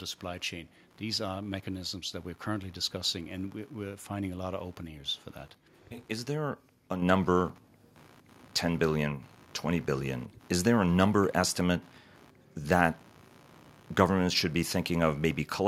the supply chain. These are mechanisms that we're currently discussing, and we're finding a lot of open ears for that. Is there a number 10 billion, 20 billion? Is there a number estimate that governments should be thinking of, maybe